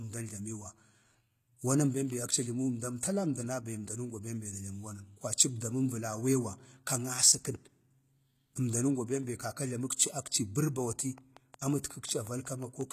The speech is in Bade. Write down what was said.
əmdan jlamiwa. wanan bəm bee akcijləmu tala əmdan abeem əmdanəngwa wanan, kwaci əmdənəngwa